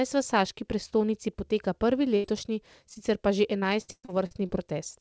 v saški prestolnici poteka prvi letošnji, sicer pa že enajsti tovrstni protest.